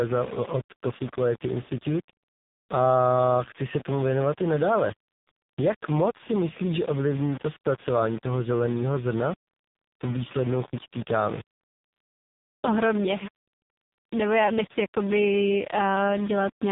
narazila od Coffee Quality Institute a chceš se tomu věnovat i nadále. Jak moc si myslíš, že ovlivní to zpracování toho zeleného zrna tu výslednou chuť té kávy? Ohromně. Nebo já nechci jakoby eh, dělat